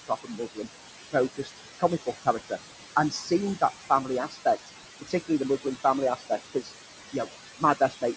proper Muslim focused comic book character and seeing that family aspect, particularly the Muslim family aspect, because you know my best mate